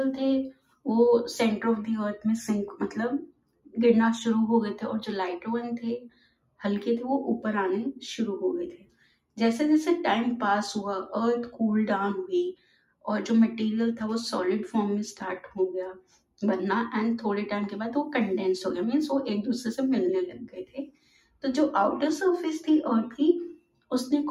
थे वो centre of the अर्थ में सिंक मतलब गिरना शुरू हो गए थे और जो लाइटर वन थे हल्के थे वो ऊपर आने शुरू हो गए थे जैसे जैसे टाइम पास हुआ अर्थ कूल डाउन हुई और जो मटेरियल था वो सॉलिड फॉर्म में स्टार्ट हो गया बनना एंड थोड़े टाइम के बाद वो कंडेंस हो गया मीन्स वो एक दूसरे से मिलने लग गए थे तो जो आउटर सरफेस थी अर्थ की उसने